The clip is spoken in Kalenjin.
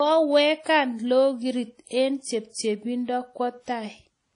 Kowegak lorit eng chepchepindo kwo tai